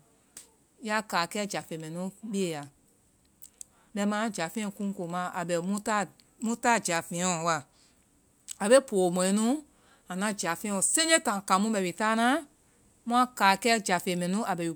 ya kaakɛ jaafeŋ mɛnu be ya. Bɛma jaafeŋ kuŋko ma. A bɛ muta jaafeŋ ɔ wa. A be poomɔɛ nu anu jaafeŋɔ-seŋje taŋ kamu mɛ wi taana, mua kaakɛ jaafeŋ mɛ nu, a bɛ